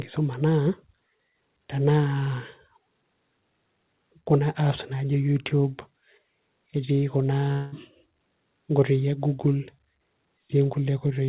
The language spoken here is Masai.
enkisuma naa, tenaa kuna apps naaji youtube netii kuna koitoi e google[csokulie koitoi